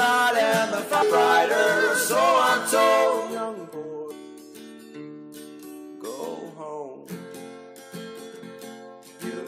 and the brighter, so I'm told, young boy, go home. You